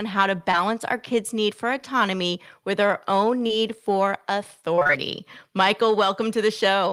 how to balance our kids' need for autonomy with our own need for authority. Michael, welcome to the show.